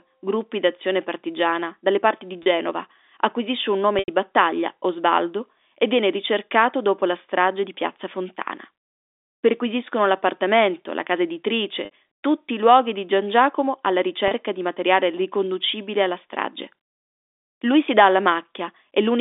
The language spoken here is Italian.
gruppi d'azione partigiana, dalle parti di Genova, acquisisce un nome di battaglia, Osvaldo, e viene ricercato dopo la strage di Piazza Fontana. Perquisiscono l'appartamento, la casa editrice, tutti i luoghi di Gian Giacomo alla ricerca di materiale riconducibile alla strage. Lui si dà alla macchia e l'unica